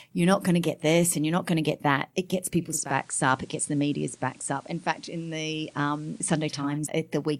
you're not going to get this and you're not going to get that, it gets people's backs up. It gets the media's backs up. In fact, in the um, Sunday Times at the